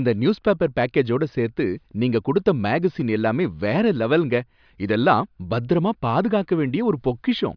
இந்த நியூஸ்பேப்பர் பேக்கேஜோட சேர்த்து நீங்க கொடுத்த மேகஸின் எல்லாமே வேற லெவல்ங்க, இதெல்லாம் பத்திரமா பாதுகாக்க வேண்டிய ஒரு பொக்கிஷம்.